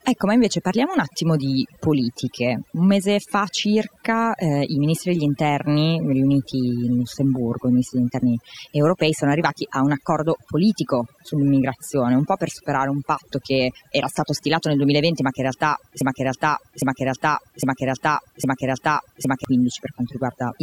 Ecco, ma invece parliamo un attimo di politiche. Un mese fa circa eh, i ministri degli interni riuniti in Lussemburgo, i ministri degli interni europei, sono arrivati a un accordo politico sull'immigrazione, un po' per superare un patto che era stato stilato nel 2020 ma che in realtà si 2015 per quanto riguarda i